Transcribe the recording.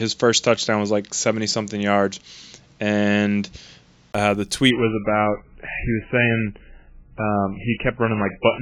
His first touchdown was like seventy something yards, and uh, the tweet was about he was saying um, he kept running like button